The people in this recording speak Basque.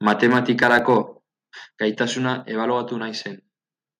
matematikarako gaitasuna ebaluatu nahi zen.